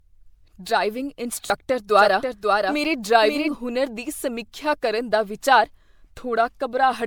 driving instructor ਦੁਆਰਾ ਮੇਰੇ driving ਹੁਨਰ ਦੀ ਸਮੀਖਿਆ ਕਰਨ ਦਾ ਵਿਚਾਰ ਥੋੜ੍ਹਾ ਘਬਰਾਹਟ